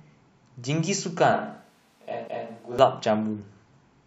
Jingisukan and Gulab Jamun